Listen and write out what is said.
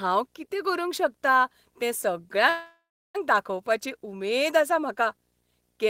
हांव कितें करूंक शकता तें सगळ्यांक दाखोवपाची उमेद आसा म्हाका.